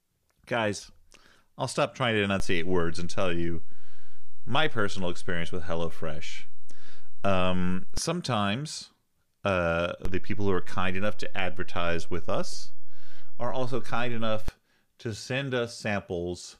Guys, I'll stop trying to enunciate words and tell you my personal experience with HelloFresh. Um, sometimes uh, the people who are kind enough to advertise with us are also kind enough to send us samples